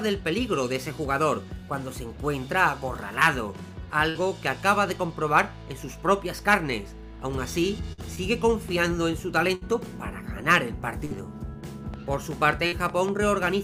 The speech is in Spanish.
del peligro de ese jugador cuando se encuentra acorralado, algo que acaba de comprobar en sus propias carnes. Aún así, sigue confiando en su talento para ganar el partido. Por su parte en Japón reorganizan la